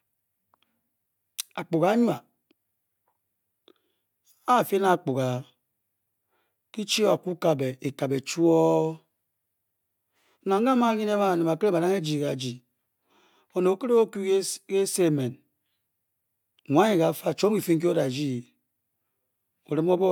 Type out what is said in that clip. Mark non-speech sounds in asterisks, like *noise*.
*hesitation* apkorga a wua a pele apkorga ona a ku kaba a gapa joor baned ba tor ba phanel ji ga ji apkorga a wank oh atube ole bade ofe